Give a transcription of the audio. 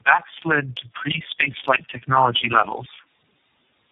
backslid to pre-spaceflight technology levels.